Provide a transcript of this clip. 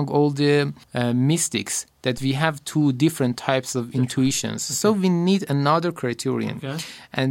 all the uh, mystics that we have two different types of intuitions. Okay. So we need another criterion. Okay. And